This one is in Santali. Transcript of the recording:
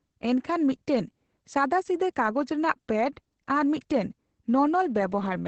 ᱮᱱᱠᱷᱟᱱ ᱢᱤᱫᱴᱟᱝ ᱥᱟᱫᱟᱥᱤᱫᱟᱹ ᱠᱟᱜᱚᱡᱽ ᱨᱮᱱᱟᱜ ᱯᱮᱰ ᱟᱨ ᱢᱤᱫᱴᱟᱝ ᱱᱚᱱᱚᱞ ᱵᱮᱣᱦᱟᱨ